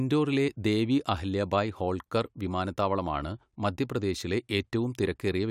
ഇൻഡോറിലെ ദേവി അഹല്യഭായ് ഹോൾക്കർ വിമാനത്താവളമാണ് മധ്യപ്രദേശിലെ ഏറ്റവും തിരക്കേറിയ